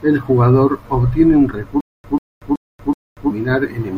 el jugador obtiene un recurso eliminar enemigos: